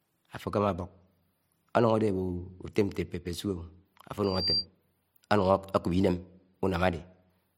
áfo ákama abo̱k, anun ãde ãbu̱k ũkama utem unem ñtu̱eñ afo̱ anũn ãtẽm, anun ako̱p ínem u̱nám ade